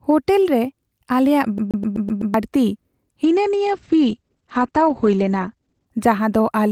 ᱦᱳᱴᱮᱞᱨᱮ ᱟᱞᱮᱭᱟᱜ ᱵᱟᱹᱲᱛᱤ ᱦᱤᱱᱟᱹᱼᱱᱤᱭᱟᱹ ᱯᱷᱤ ᱦᱟᱛᱟᱣ ᱦᱩᱭ ᱞᱮᱱᱟ, ᱡᱟᱦᱟᱸᱫᱚ